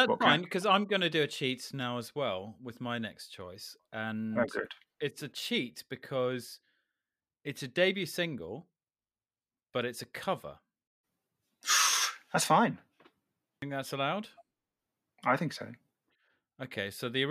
that's what fine because I'm going to do a cheat now as well with my next choice, and oh, it's a cheat because it's a debut single, but it's a cover. That's fine. Think that's allowed? I think so. Okay, so the